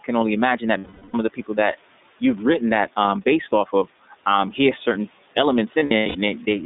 can only imagine that of the people that you've written that um, based off of um, hear certain elements in there and they, they